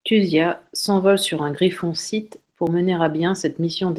Thusia s'envole sur un griffon scythe pour mener à bien cette mission